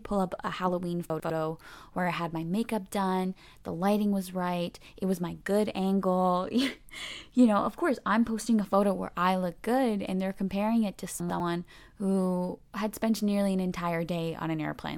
pull up a Halloween photo where I had my makeup done, the lighting was right, it was my good angle. you know, of course, I'm posting a photo where I look good and they're comparing it to someone who had spent nearly an entire day on an airplane.